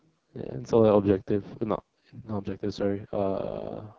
ya so my objective nope not objective sorry err